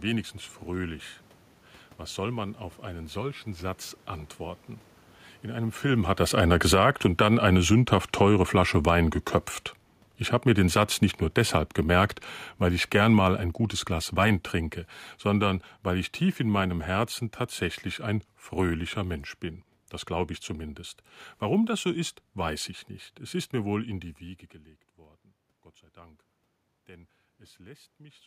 wenigstens fröhlich. Was soll man auf einen solchen Satz antworten? In einem Film hat das einer gesagt und dann eine sündhaft teure Flasche Wein geköpft. Ich habe mir den Satz nicht nur deshalb gemerkt, weil ich gern mal ein gutes Glas Wein trinke, sondern weil ich tief in meinem Herzen tatsächlich ein fröhlicher Mensch bin. Das glaube ich zumindest. Warum das so ist, weiß ich nicht. Es ist mir wohl in die Wiege gelegt worden. Gott sei Dank denn es lässt mich so